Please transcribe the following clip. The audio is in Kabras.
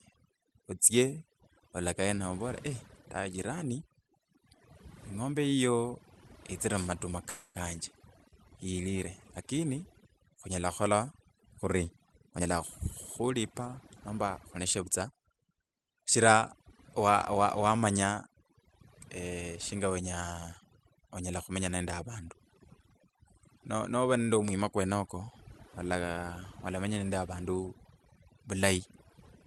otsye alakaye ninaye omuvolere eii tawe jirani, ing’ombe yiyo yitsire mumatuma kanje yilire lakini khunyela khukhola khuri, onyela khu- khu khulipa nomba oleshe vutswa shichira wa…wa wananya eeeh shinga wenya onyela khumenya nende avandu. Nova nende omwima kwenoko, ola ola menya nende avandu vulayi.